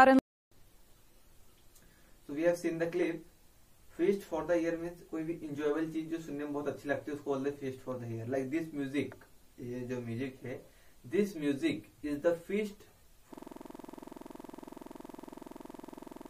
got so we have seen the clip feast for the year means कोई भी enjoyable चीज जो सुनने में बहुत अच्छी लगती है उसको बोलते fest for the year like this music ये जो म्यूजिक है this music is the fest